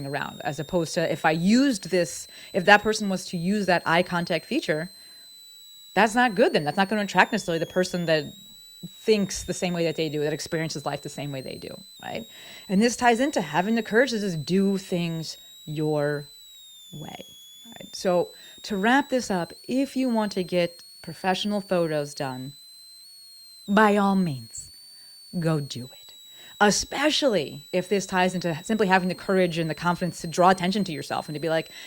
around as opposed to if I used this if that person was to use that eye contact feature, that's not good then. That's not going to attract necessarily the person that thinks the same way that they do, that experiences life the same way they do, right? And this ties into having the courage to just do things your way. Right? So, to wrap this up, if you want to get professional photos done, by all means, go do it especially if this ties into simply having the courage and the confidence to draw attention to yourself and to be like,